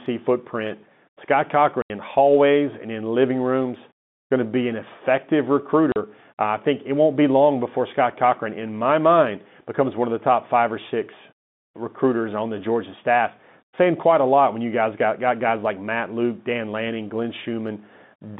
footprint. Scott Cochran in hallways and in living rooms going to be an effective recruiter. Uh, I think it won't be long before Scott Cochran, in my mind, becomes one of the top five or six recruiters on the Georgia staff saying quite a lot when you guys got, got guys like Matt Luke, Dan Lanning, Glenn Schumann,